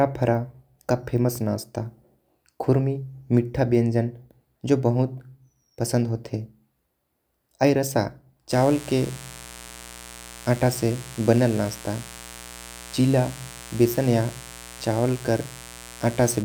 फारा का फेमस नाश्ता। खुरमी मीठा व्यंजन जो बहुत पसंद होते अरसा जो चावल के आटा। से बनल नाश्ता चिला बेसन या चावल कर आटा से